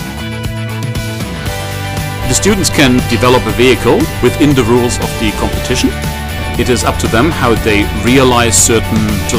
The students can develop a vehicle within the rules of the competition. It is up to them how they realize certain